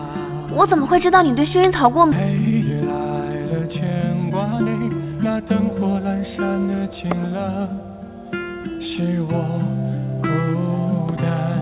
我怎么会知道你对薰衣草过敏那灯火阑珊的是我孤单